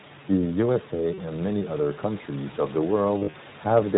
The USA and many other countries of the world have their